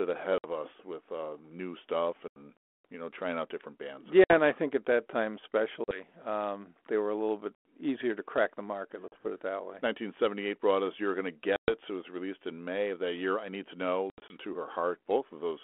ahead of us with uh, new stuff and you know trying out different bands. Yeah, and I think at that time, especially, um, they were a little bit easier to crack the market. Let's put it that way. 1978 brought us "You're Gonna Get It." It was released in May of that year. "I Need to Know," "Listen to Her Heart." Both of those